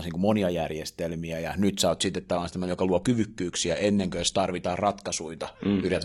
niin monia järjestelmiä ja nyt sä oot sitten tavallaan sellainen, joka luo kyvykkyyksiä ennen kuin edes tarvitaan ratkaisuita, mm. yrität